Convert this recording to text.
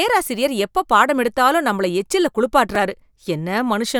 பேராசிரியர் எப்ப பாடமெடுத்தாலும் நம்மள எச்சில்ல குளுப்பாட்டுறாரு, என்ன மனிஷனோ.